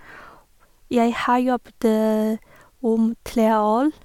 Jeg har jobbet om tre år.